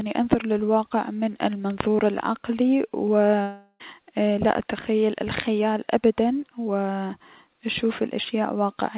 اني انظر للواقع من خلال المنظور العقلي و لا اتخيل الخيال ابدا و اشوف الأشياء واقعية